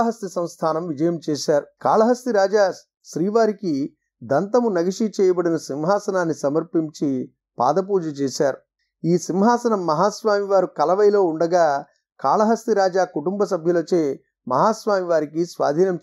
కాళహస్తి సంస్థానం విజయం చేశారు కాళహస్తి రాజా శ్రీవారికి దంతము నగిషి చేయబడిన సింహాసనాన్ని సమర్పించి పాదపూజ చేశారు ఈ సింహాసనం మహాస్వామి వారు కలవైలో ఉండగా కాళహస్తి రాజా కుటుంబ సభ్యులచే మహాస్వామి వారికి స్వాధీనం